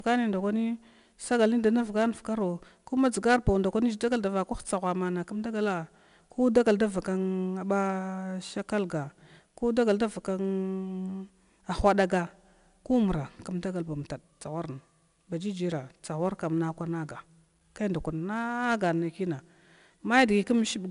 vakan ndkani sagal da ndavgan vakaro, dʒgar banau ndakwi jida vakwa tsagha mama kmdagal ko dagal da vaka ba shakalga ko dagal da vaka whadaga, ko mura kmdagal bamtad dtsagharna tsagharkan nakwanaga kai ndakwan nagannekina mai dgi km shubgar